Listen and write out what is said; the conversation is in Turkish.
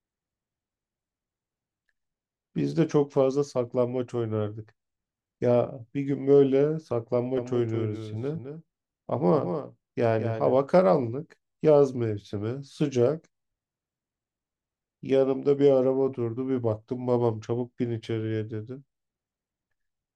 Biz de çok fazla saklambaç oynardık. Ya bir gün böyle saklambaç oynuyoruz yine. Ama yani hava karanlık, yaz mevsimi, sıcak. Yanımda bir araba durdu. Bir baktım babam çabuk bin içeriye dedi.